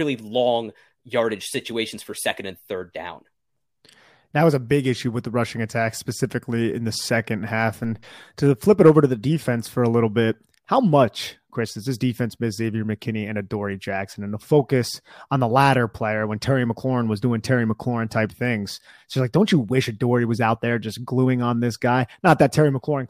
really long yardage situations for second and third down. That was a big issue with the rushing attack, specifically in the second half. And to flip it over to the defense for a little bit, how much, Chris, does this defense miss Xavier McKinney and Adoree Jackson and the focus on the latter player when Terry McLaurin was doing Terry McLaurin type things? She's like, don't you wish Adoree was out there just gluing on this guy? Not that Terry McLaurin